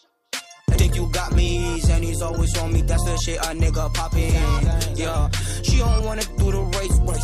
Hey you got me? Zanny's always on me, that's the shit a nigga poppin'. Yeah, she don't wanna do the race, race,